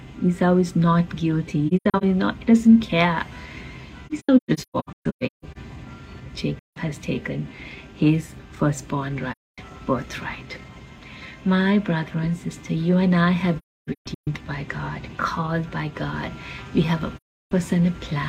Esau is not guilty. Esau is not, doesn't care. Esau just walks away. Jacob has taken his firstborn right, birthright. My brother and sister, you and I have been redeemed by God, called by God. We have a purpose and a plan